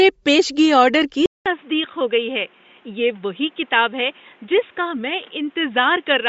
پیشگی آرڈر کی تصدیق ہو گئی ہے۔ یہ وہی کتاب ہے جس کا میں انتظار کر